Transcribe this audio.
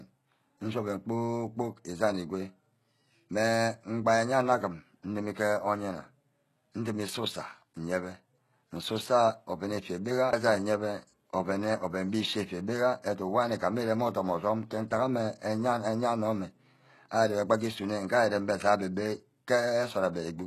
nshi oven kpor-kpork esan egwe mme mbari ayenna agim nnime ke oyina ndime usu-sa nyebe nsu sah oven euia-gbege nyebe oven gbe íshí-eshi gbegaha aduck wor arigama erem odum osume. mme ke ntack enh eyennor ari. íre sunnor n̄ga agbe adit ke nsort agbe ke egbi